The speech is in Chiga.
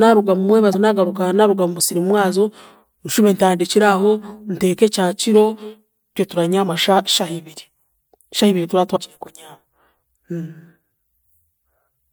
naaruga mu mumwebazo naagaruka aha naaruga mu musiri mumwebazo nshube ntandikire aho nteeke kyakiro, itwe turanyaama sha- shahiibiri, shahiibiri tura twagiire kunyama.